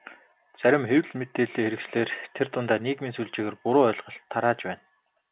Зарим хэвлэл, мэдээллийн хэрэгслээр тэр дундаа нийгмийн сүлжээгээр буруу ойлголт тарааж байна.